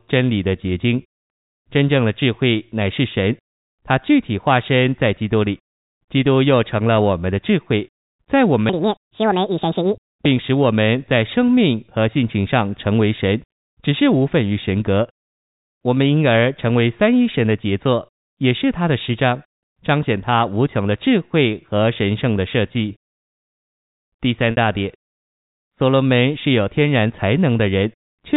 真理的结晶。真正的智慧乃是神，他具体化身在基督里，基督又成了我们的智慧，在我们里面使我们与神是一，并使我们在生命和性情上成为神，只是无份于神格。我们因而成为三一神的杰作，也是他的诗章，彰显他无穷的智慧和神圣的设计。第三大点，所罗门是有天然才能的人，却